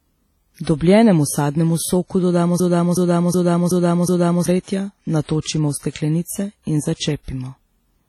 Dobljenemu sadnemu soku dodamo vretja, natočimo v steklenice in začepimo.